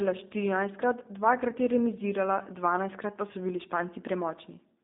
štirinajstkrat, dvakrat je remizirala, dvanajstkrat pa so bili Španci premočni.